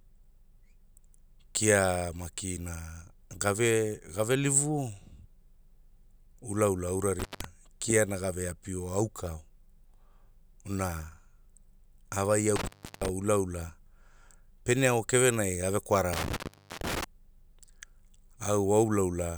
kia makina, gave- gave livuo, ulaula aura kiana ga ve apio au kao, na, a vai ulaula, pene ao kevenai ga ve kwarao, all wa ulaula,